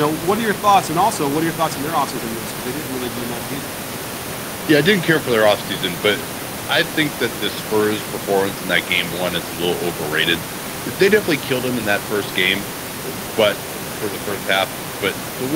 know, what are your thoughts? And also, what are your thoughts on their offseason moves because they didn't really do much either. Yeah, I didn't care for their offseason, but I think that the Spurs' performance in that game one is a little overrated. They definitely killed them in that first game, but for the first half, but the